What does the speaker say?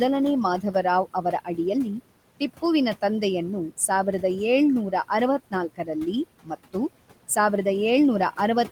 ಮೊದಲನೇ ಮಾಧವರಾವ್ ಅವರ ಅಡಿಯಲ್ಲಿ, ಟಿಪ್ಪುವಿನ ತಂದೆಯನ್ನು ಸಾವಿರದ ಏಳುನೂರ ಅರವತ್ತ್ನಾಲ್ಕರಲ್ಲಿ ಮತ್ತು ಸಾವಿರದ ಏಳುನೂರ